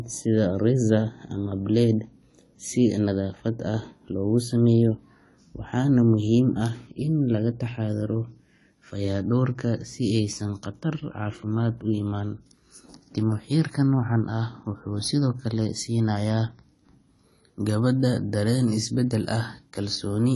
sida razor ama blade si nadaafad ah loogu sameeyo, waxaana muhiim ah in laga taxadaro fayadhowrka si aysan khatar caafimaad u imaan. Timo xiirka noocan ah wuxuu sidoo kale siinayaa gabadha dareen isbeddel ah, kalsooni